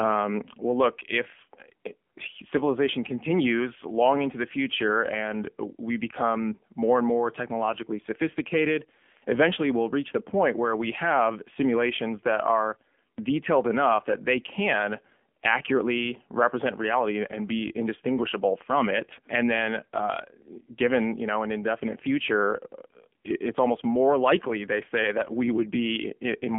um, well, look, if civilization continues long into the future and we become more and more technologically sophisticated, eventually we'll reach the point where we have simulations that are detailed enough that they can accurately represent reality and be indistinguishable from it. And then, uh, given you know an indefinite future, it's almost more likely they say that we would be in